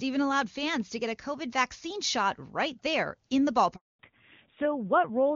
even allowed fans to get a COVID vaccine shot right there in the ballpark. So, what role